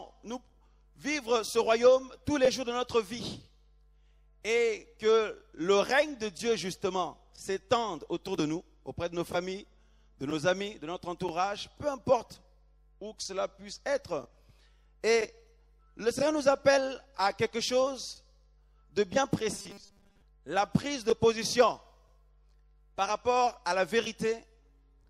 nous vivre ce royaume tous les jours de notre vie. Et que le règne de Dieu, justement, s'étende autour de nous, auprès de nos familles, de nos amis, de notre entourage, peu importe où que cela puisse être. Et le Seigneur nous appelle à quelque chose de bien précis. La prise de position par rapport à la vérité